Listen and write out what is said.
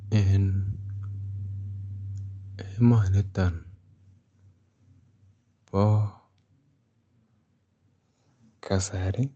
En emoniton bo Kasari